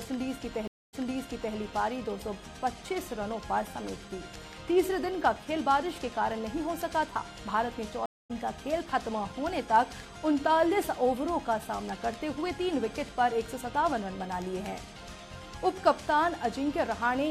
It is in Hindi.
वेस्टइंडीज की पहली पारी 225 रनों पर समेट दी तीसरे दिन का खेल बारिश के कारण नहीं हो सका था भारत ने चौथे दिन का खेल खत्म होने तक उनतालीस ओवरों का सामना करते हुए तीन विकेट पर एक रन बना लिए हैं उप कप्तान अजिंक्य रहाणे